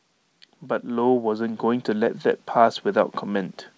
but low wasn't going to let that pass without comment